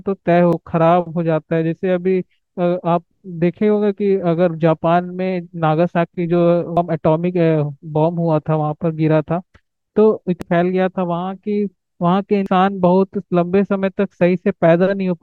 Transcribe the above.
तो तय हो वो खराब हो जाता है जैसे अभी अ, आप देखे होगा कि अगर जापान में नागासाकी जो बॉम्ब एटॉमिक बॉम्ब हुआ था वहां पर गिरा था तो इतना फैल गया था वहाँ कि वहाँ के इंसान बहुत लंबे समय तक सही से पैदा नहीं हो